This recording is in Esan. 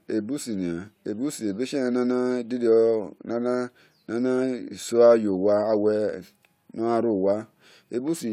bussi nia, ebesie ne na sowa yowaene nagha rowa,